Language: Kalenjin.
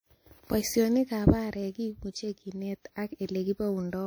Boisionik ab aarek kibuche kinet ak ele kiboundoo